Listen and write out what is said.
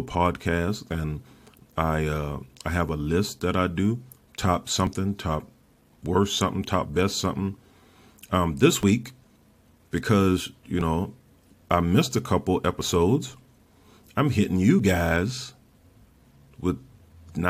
a podcast and I uh, I have a list that I do top something, top worst something, top best something. Um, this week, because you know I missed a couple episodes, I'm hitting you guys with